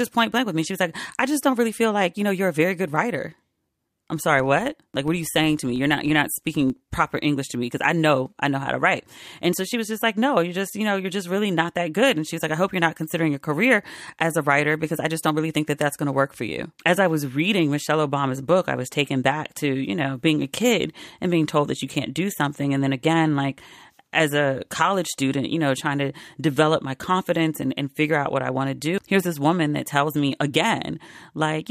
just point blank with me. She was like, "I just don't really feel like, you know, you're a very good writer." I'm sorry, what? Like, what are you saying to me? You're not, you're not speaking proper English to me because I know, I know how to write. And so she was just like, no, you're just, you know, you're just really not that good. And she was like, I hope you're not considering a career as a writer because I just don't really think that that's going to work for you. As I was reading Michelle Obama's book, I was taken back to, you know, being a kid and being told that you can't do something. And then again, like, as a college student, you know, trying to develop my confidence and, and figure out what I want to do. Here's this woman that tells me again, like,